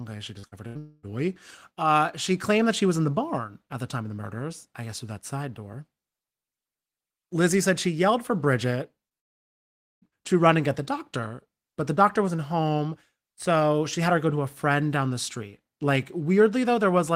Okay, she discovered him. doy. Uh, she claimed that she was in the barn at the time of the murders. I guess through that side door. Lizzie said she yelled for Bridget, to run and get the doctor, but the doctor wasn't home. So she had her go to a friend down the street. Like, weirdly, though, there was